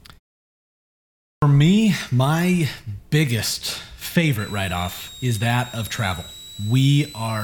For me, my biggest favorite write off is that of travel we are